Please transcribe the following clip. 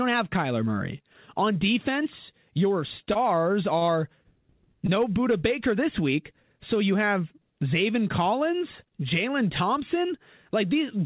don't have Kyler Murray. On defense, your stars are no Budda Baker this week, so you have Zaven Collins, Jalen Thompson, like these